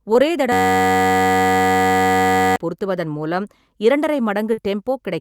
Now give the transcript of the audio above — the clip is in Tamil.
ஒரே தடவையில் பொருத்துவதன் மூலம் இரண்டரை மடங்கு டெம்போ